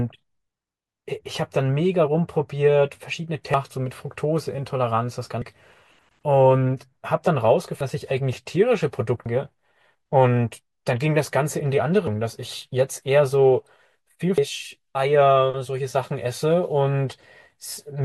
ich habe dann mega rumprobiert, verschiedene Tests gemacht, so mit Fructoseintoleranz, das ganze Zeug. Und habe dann rausgefunden, dass ich eigentlich tierische Produkte vertrage. Und dann ging das Ganze in die andere Richtung, dass ich jetzt eher so viel Fleisch, Eier, solche Sachen esse und es mir